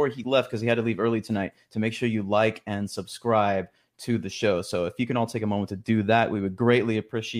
he left, because he had to leave early tonight, to make sure you like and subscribe to the show. So if you can all take a moment to do that, we would greatly appreciate